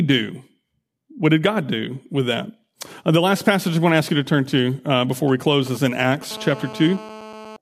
do? What did God do with that? Uh, the last passage I want to ask you to turn to uh, before we close is in Acts chapter 2.